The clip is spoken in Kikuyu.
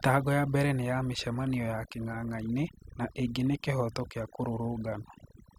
Thitango ya mbere ni ya mishemanio ya king'ang'aini na ĩngĩ ni kihoto kia kũrũrũgana.